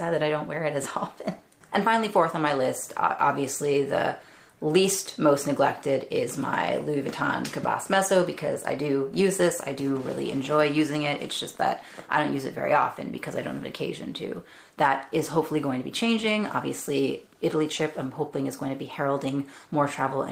sad that I don't wear it as often. And finally, fourth on my list, obviously the least most neglected is my Louis Vuitton Cabas Mezzo because I do use this. I do really enjoy using it. It's just that I don't use it very often because I don't have occasion to. That is hopefully going to be changing. Obviously, Italy trip I'm hoping is going to be heralding more travel in